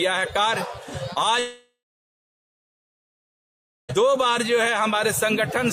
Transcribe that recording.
किया है कार्य आज दो बार जो है हमारे संगठन